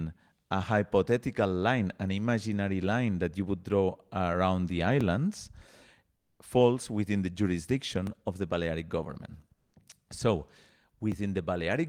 a hypothetical line, an imaginary line that you would draw around the islands, falls within the jurisdiction of the Balearic government. So Within the Balearic